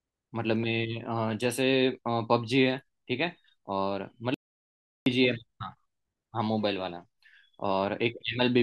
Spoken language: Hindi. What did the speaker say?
मतलब में अ, जैसे पबजी है ठीक है और मतलब बीजीए हाँ हाँ मोबाइल वाला और एक एमएलबी